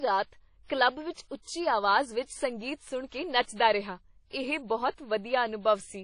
ਰਾਤ ਕਲੱਬ ਵਿੱਚ ਉੱਚੀ ਆਵਾਜ਼ ਵਿੱਚ ਸੰਗੀਤ ਸੁਣ ਕੇ ਨੱਚਦਾ ਰਿਹਾ। ਇਹ ਬਹੁਤ ਵਧੀਆ ਅਨੁਭਵ ਸੀ।